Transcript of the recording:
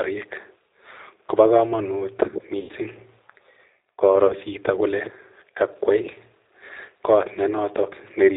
korik ko pa kamanut missing' kora chito kole kakwei kot ne notok ne